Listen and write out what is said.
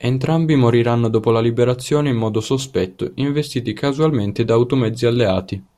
Entrambi moriranno dopo la Liberazione in modo sospetto investiti "casualmente" da automezzi alleati.